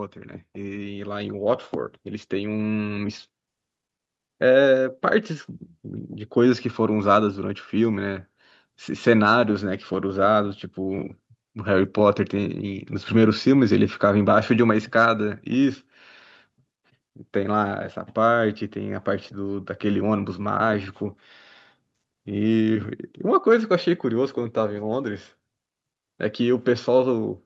Potter, né? E lá em Watford, eles têm um partes de coisas que foram usadas durante o filme, né? C- Cenários, né, que foram usados, tipo, o Harry Potter tem, nos primeiros filmes ele ficava embaixo de uma escada. Isso, tem lá essa parte, tem a parte do daquele ônibus mágico. E uma coisa que eu achei curioso quando eu tava em Londres é que o pessoal do-